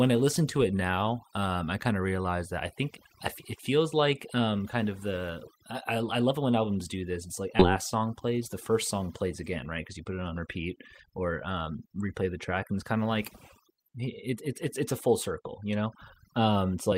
when I listen to it now, um, I kind of realize that I think I f- it feels like um, kind of the I, I love it when albums do this. It's like last song plays, the first song plays again, right? Because you put it on repeat or um, replay the track, and it's kind of like it's it, it's it's a full circle, you know. Um, it's like